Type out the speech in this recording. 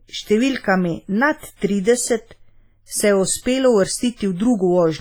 številkami nad trideset se je uspelo uvrstiti v drugo vožnjo.